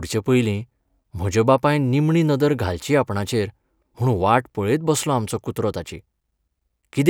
सोडचे पयलीं म्हज्या बापायन निमणी नदर घालची आपणाचेर म्हूण वाट पळयत बसलो आमचो कुत्रो ताची. कितें